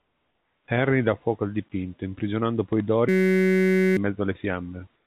Henry dà fuoco al dipinto, imprigionando poi Dorian mezzo alle fiamme.